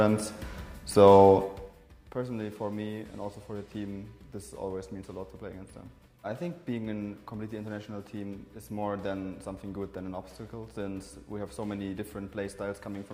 friends. So personally for me and also for the team, this always means a lot to play against them. I think being a completely international team is more than something good than an obstacle since we have so many different play styles coming from